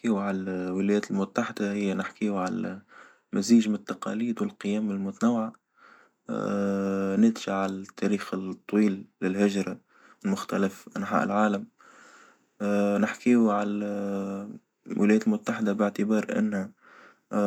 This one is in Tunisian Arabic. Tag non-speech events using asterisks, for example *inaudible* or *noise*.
على الولايات المتحدة هي نحكيو على مزيج من التقاليد والقيم المتنوعة *hesitation* ندشع للتاريخ الطويل للهجرة، مختلف أنحاء العالم *hesitation* نحكيو الولايات المتحدة باعتبار إن